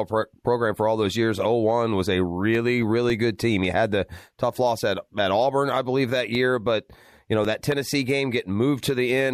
pro- program for all those years, 01 was a really, really good team. You had the tough loss at, at Auburn, I believe, that year, but. You know, that Tennessee game getting moved to the end,